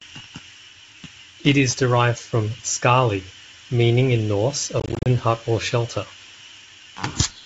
It is derived from "skali", meaning in Norse a wooden hut or shelter.